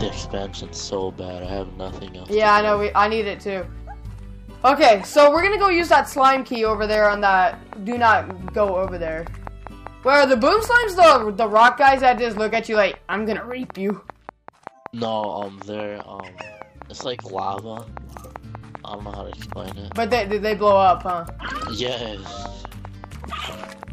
the expansion so bad. I have nothing else. Yeah, I know. We, I need it too. Okay, so we're gonna go use that slime key over there on that. Do not go over there. Well, the boom slimes the the rock guys that just look at you like I'm gonna rape you. No, um, they're um, it's like lava. I don't know how to explain it. But they they blow up, huh? Yes.